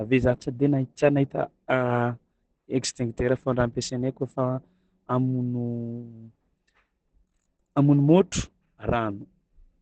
avy eo za tsy de nahi- tsy ary nahita extincteur fao ny raha ampiasainay kaofa hamono hamono môtro, rano.